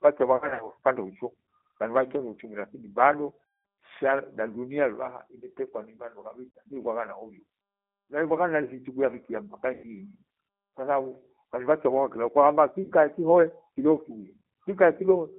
bhakyabhaghana bhapate Uchumi. Lakini bado dunia indetekwa ni mabogha vita nibhagha hobhio, kwahamba kikae kihie kidogo kibhie